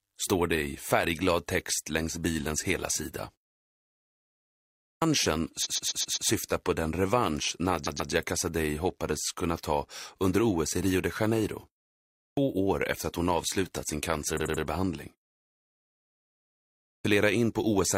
står det i färgglad text längs bilens hela sida. Riovanschen syftar på den revansch Nadja Casadei hoppades kunna ta under OS i Rio de Janeiro, två år efter att hon avslutat sin cancerbehandling. defilera in på